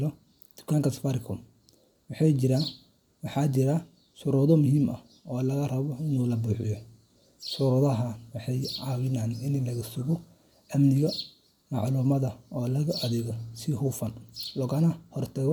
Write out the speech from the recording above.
dukaanka Safaricom, waxaa jira shuruudo muhiim ah oo laga rabo in la buuxiyo. Shuruudahani waxay caawiyaan in la sugo amniga macluumaadka, loo adeego si hufan, loogana hortago